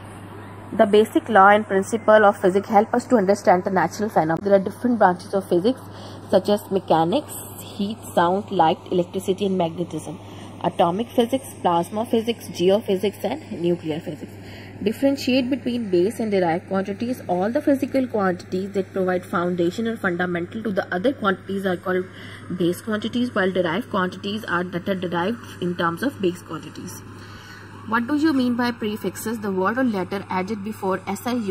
the basic law and principle of physics help us to understand the natural phenomena there are different branches of physics such as mechanics heat sound light electricity and magnetism atomic physics, plasma physics, geophysics and nuclear physics. Differentiate between base and derived quantities. All the physical quantities that provide foundation or fundamental to the other quantities are called base quantities while derived quantities are that are derived in terms of base quantities. What do you mean by prefixes? The word or letter added before SI